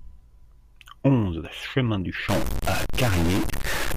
onze chemin du Champ à Carrier,